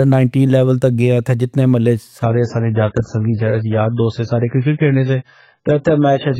نائنٹین لیول تک گئے آ ۔اتھے جتنے اتھہ ساڑے مہلے وچ جاتک ،سنگی، یار دوست سے سارے کرکٹ کھینے سے ،تہ اتھہ میچ شیچ